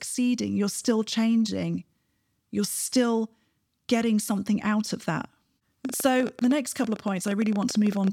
succeeding. You're still changing. You're still getting something out of that. So the next couple of points, I really want to move on